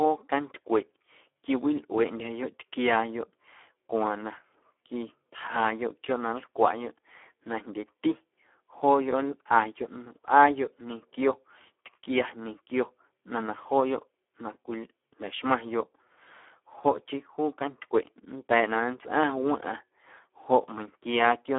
Joo cantycweꞌ quiwilꞌueeꞌndyeyoꞌ tquiaayoꞌ cwaaⁿ na quitjaayoꞌ quiooꞌ na nlcwaꞌyoꞌ najndyeeti jooyoꞌ nlꞌayoꞌ wꞌaayoꞌ ñequo tquia ñequio ꞌnaⁿ na jooyoꞌ cwilaxmaⁿyoꞌ joꞌ chii juu cantycweꞌ nnda̱a̱ na nntsꞌaⁿꞌ waⁿꞌaⁿ joꞌ meiⁿnquiaa quiooꞌ